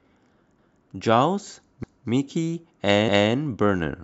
Jiles Micky and Burnell